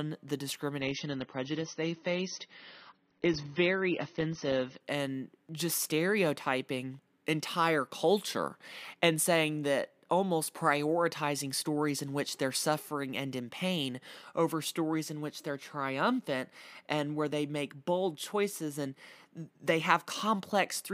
the discrimination and the prejudice they faced, is very offensive and just stereotyping entire culture and saying that almost prioritizing stories in which they're suffering and in pain over stories in which they're triumphant and where they make bold choices and they have complex three